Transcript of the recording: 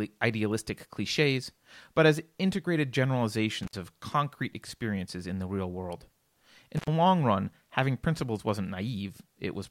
idealistic cliches, but as integrated generalizations of concrete experiences in the real world. In long run, having principles wasn't naive, it was